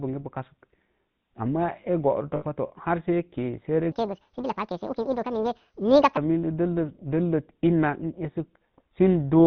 isapu boo kasək, ama ee goro topato se kee, sə ee ree kee gəs, billa pal kesse, unki n doka menge mii gabta mira dellək, ina in essək sən dook